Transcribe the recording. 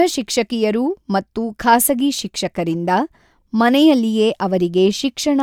ಗೃಹಶಿಕ್ಷಕಿಯರು ಮತ್ತು ಖಾಸಗಿ ಶಿಕ್ಷಕರಿಂದ ಮನೆಯಲ್ಲಿಯೇ ಅವರಿಗೆ ಶಿಕ್ಷಣ